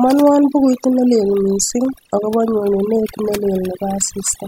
somonwon buguit nelel missing agopo nyonunet nelel nebo asista